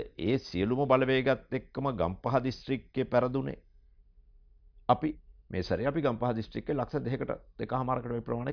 ඒ සියලුම බලවේගත් එක්කම ගම්පහ දිස්ත්‍රික්කේ පැරදුනේ. අපි මේ සැරේ අපි ගම්පහ දිස්ත්‍රික්කයේ ලක්ෂ 2කට 2.5කට වැඩි ප්‍රමාණයකින්